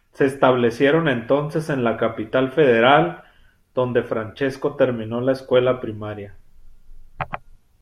Se establecieron entonces en la Capital Federal, donde Francesco terminó la escuela primaria.